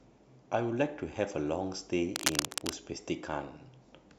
I Would like to Have A Long stay in Uzbekistan